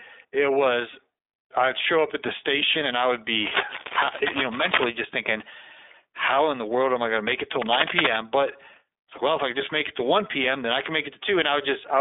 It was, I'd show up at the station and I would be, you know, mentally just thinking, how in the world am I going to make it till 9 p.m.? But it's like, well, if I could just make it to 1 p.m., then I can make it to 2. And I would just, I